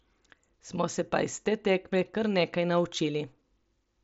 Smo se pa iz te tekme kar nekaj naučili.